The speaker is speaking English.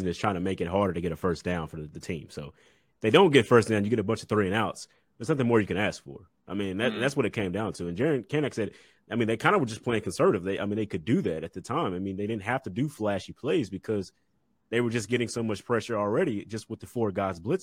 is trying to make it harder to get a first down for the, the team. So they don't get first down, you get a bunch of three and outs. There's nothing more you can ask for. I mean, that, mm-hmm. that's what it came down to. And Jaren Kanak said, I mean, they kind of were just playing conservative. They, I mean, they could do that at the time. I mean, they didn't have to do flashy plays because they were just getting so much pressure already just with the four guys blitzing.